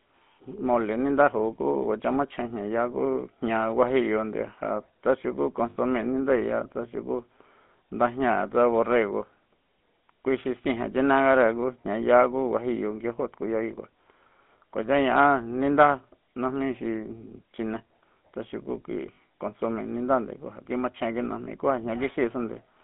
mole nindajo ku kuacha machjen jñaya ku jña guajiyo nde ja sta xuku konsome nindaeya tsa xuku ndajñáa tsa borrego kui xi sijen chinengare kui jñaya ku guajiyo nguiajo tkuya kikua kuacha ña'á ninda najmi xi chine tsa xuku kui konsome nindande ku ja kui machjen kui najmi ku ja jña kixíisande